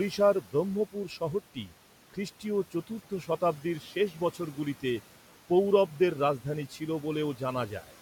ওড়িশার ব্রহ্মপুর শহরটি খ্রিষ্টীয় চতুর্থ শতাব্দীর শেষ বছরগুলিতে পৌরবদের রাজধানী ছিল বলেও জানা যায়।